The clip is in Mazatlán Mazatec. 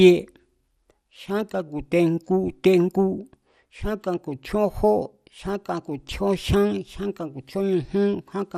tie, jyán kan ku̱ tejngu, jyan kan ku̱ tjíón jó, jyankan, ku̱ tjíón jyán, jyán kan ku̱ tjíón ñujún, jyan kan